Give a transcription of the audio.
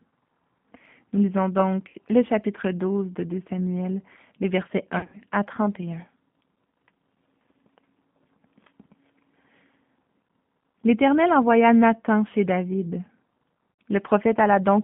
Nous lisons donc le chapitre 12 de 2 Samuel, les versets 1 à 31. L'Éternel envoya Nathan chez David. Le prophète alla donc